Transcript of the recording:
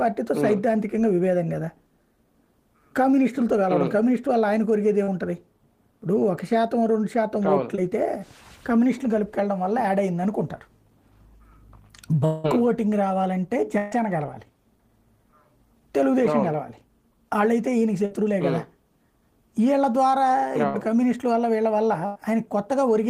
పార్టీతో సైద్ధాంతికంగా విభేదం కదా కమ్యూనిస్టులతో కలవడం కమ్యూనిస్ట్ వాళ్ళు ఆయన కొరిగేది ఏముంటుంది ఇప్పుడు ఒక శాతం రెండు శాతం ఓట్లయితే కమ్యూనిస్టులు కలుపుకెళ్ళడం వల్ల యాడ్ అయింది అనుకుంటారు బల్క్ ఓటింగ్ రావాలంటే జనసేన గెలవాలి తెలుగుదేశం గెలవాలి వాళ్ళైతే ఈయనకి శత్రువులే కదా వీళ్ళ ద్వారా ఇప్పుడు కమ్యూనిస్టుల వల్ల వీళ్ళ వల్ల ఆయన కొత్తగా ఒరిగేది